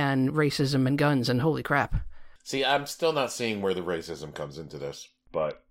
and racism and guns and holy crap. See, I'm still not seeing where the racism comes into this, but